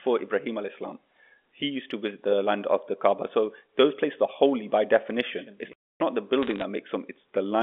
Ibrahim al Islam, he used to visit the land of the Kaaba. So those places are holy by definition. It's yeah. not the building that makes them, it's the land.